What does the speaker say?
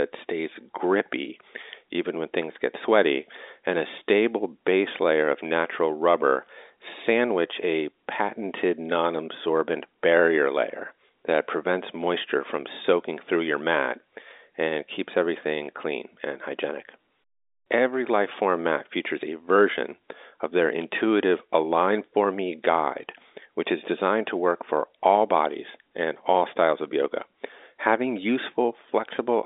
that stays grippy even when things get sweaty, and a stable base layer of natural rubber sandwich a patented non absorbent barrier layer that prevents moisture from soaking through your mat and keeps everything clean and hygienic. Every Liforme mat Mac features a version of their intuitive Align for Me guide, which is designed to work for all bodies and all styles of yoga. Having useful, flexible